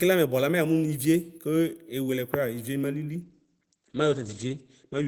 ameɖuala mɛɖanu mu ivie koe ɛwelekuea ivie malili mayo tatiriiɛ